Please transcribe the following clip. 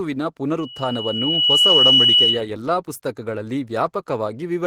ಪುನರುತ್ಥಾನವನ್ನು ಹೊಸಒಡಂಬಡಿಕೆಯ ಎಲ್ಲಾ ಪುಸ್ತಕಗಳಲ್ಲಿ ವ್ಯಾಪಕವಾಗಿ